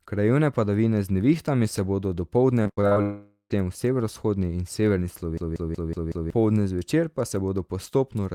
Krajevne padavine z nevihtami se bodo dopoldne pojavljale predvsem v severozahodni in severni Sloveniji, popoldne in zvečer pa se bodo postopno